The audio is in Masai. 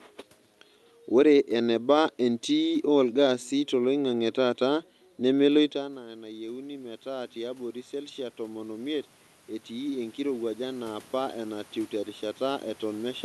Ore eneba entii olgaasi toloingange taata nemeloito anaa enayieuni metaa tiabori selshia tomon omiet etii enkirowuaj enaa apa enatiu terishata eton mesheta